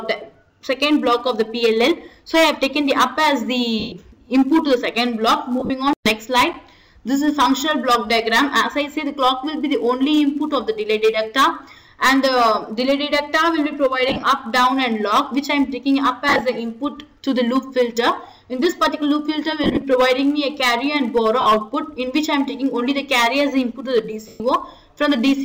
second block of the PLL. So I have taken the up as the input to the second block. Moving on next slide. This is functional block diagram. As I say the clock will be the only input of the delay detector and the delay detector will be providing up down and lock, which i am taking up as the input to the loop filter in this particular loop filter will be providing me a carry and borrow output in which i am taking only the carry as the input to the dco from the dco